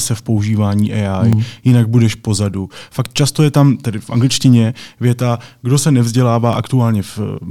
se v používání AI, mm. jinak budeš pozadu. Fakt často je tam, tedy v angličtině, věta, kdo se nevzdělává aktuálně v eh,